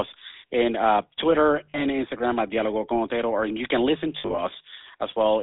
us in uh, Twitter and Instagram at Dialogo con Otero, or you can listen to us as well